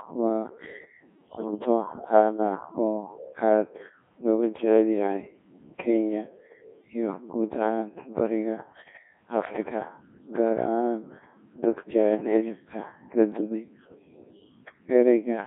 waa cunto caan ah oo aad looga jecel yahay Kenya iyo guud ahaan Bariga Afrika, gaar ahaan dadka jecel hilibka la dubay. Erayga